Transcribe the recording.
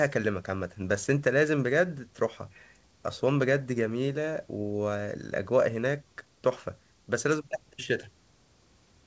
هكلمك عامة بس انت لازم بجد تروحها اسوان بجد جميلة والاجواء هناك تحفة بس لازم تروح في الشتاء